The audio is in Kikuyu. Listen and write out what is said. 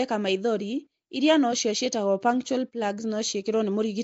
maithori, ĩrĩa no cio ciĩtagwo punctal plugs no ciĩkĩrwo nĩ mũrigitani